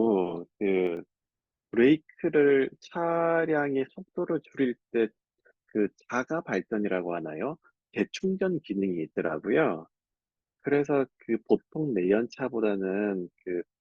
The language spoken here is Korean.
그, 브레이크를 차량의 속도를 줄일 때 그 자가 발전이라고 하나요? 재충전 기능이 있더라고요. 그래서 그 보통 내연차보다는 그